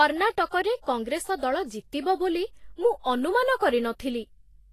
କର୍ଣ୍ଣାଟକରେ କଂଗ୍ରେସ ଦଳ ଜିତିବ ବୋଲି ମୁଁ ଅନୁମାନ କରି ନ ଥିଲି।